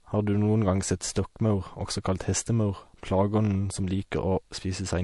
Har du noen gang sett stokkmaur, også kalt hestemaur , plageånden som liker å spise seg